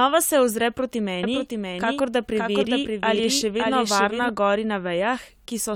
Znova se ozre proti meni, kakor da preveri, ali je še vedno varna gori na vejah, ki so